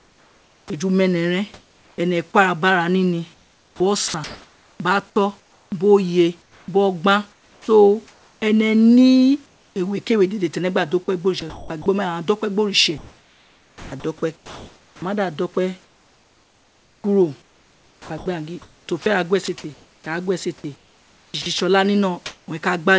eju ma ene ren, ene kpara biri ara nini biri osan biri ato biri oye biri ọgban so, ẹnẹ nẹ ewē ke we dede ti ene gba da okpe gbe oritse mo ka gin oma ghan, aghan da okpe gbe oritse aghan ka do kpe ke ama da da okpe kuro, mo ken gin gbe aghan giri o fe ra gue esete ka ra gue esete sisi tsola nino ron owun reka gba